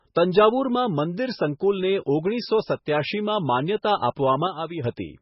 તંજાવુરમાં મંદિર સંકુલને ઓગણીસસો સત્યાશીમાં માન્યતા આપવામાં આવી હતી.